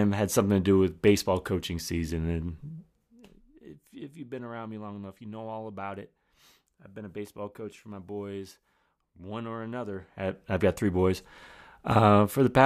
had something to do with baseball coaching season and if if you've been around me long enough, you know all about it. I've been a baseball coach for my boys, one or another. I've got three boys uh, for the